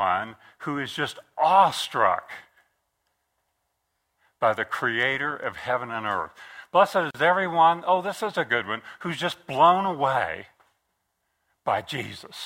who is just awestruck by the creator of heaven and earth. Blessed is everyone, oh, this is a good one, who's just blown away by Jesus.